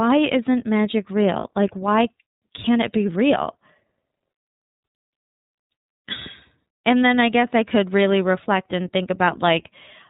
why isn't magic real? Like, why can't it be real? and then I guess I could really reflect and think about like,